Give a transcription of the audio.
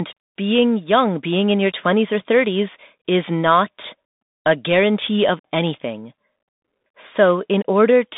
being young, being in your 20s or 30s is not a guarantee of anything. So, in order